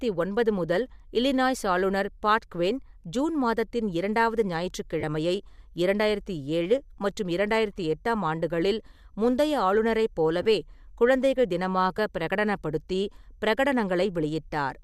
ஒன்பது முதல், இல்லினாய்ஸ் ஆளுநர் பாட் க்வின் ஜூன் மாதத்தின் இரண்டாவது ஞாயிற்றுக் கிழமையை இரண்டாயிரத்தி ஏழு மற்றும் இரண்டாயிரத்தி எட்டாம் ஆண்டுகளில் முந்தைய ஆளுநரைப் போலவே குழந்தைகள் தினமாக பிரகடனப்படுத்தி பிரகடனங்களை வெளியிட்டார்.